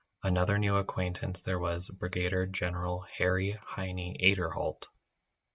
Another new acquaintance there was Brigadier General Harry "Heinie" Aderholt.